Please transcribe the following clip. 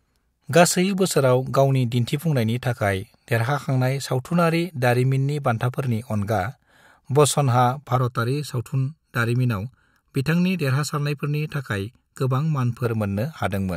गासै बोसोराव गावनि दिन्थिफुंनायनि थाखाय देरहाखांनाय सावथुनारि दारिमिन्नि बान्थाफोरनि अनगा, बच्चनहा भारतारि सावथुन दारिमिनाव बिथांनि देरहासारनायफोरनि थाखाय गोबां मानफोर मोन्नो हादोंमोन।